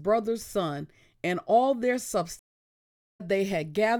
brother's son, and all their substance that they had